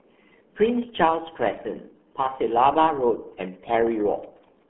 Prince Charles Crescent Pasir Laba Road and Parry Walk